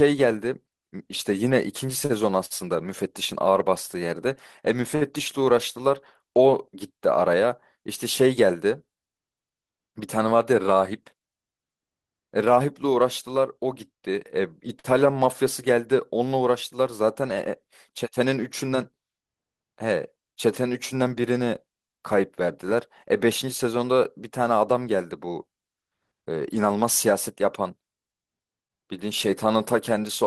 geldi işte yine ikinci sezon aslında müfettişin ağır bastığı yerde. E müfettişle uğraştılar. O gitti araya. İşte şey geldi. Bir tane vardı ya, rahip. E, rahiple uğraştılar o gitti. E, İtalyan mafyası geldi onunla uğraştılar. Zaten e, e, çetenin üçünden He, çetenin üçünden birini kayıp verdiler. E beşinci sezonda bir tane adam geldi bu e, inanılmaz siyaset yapan bildiğin şeytanın ta kendisi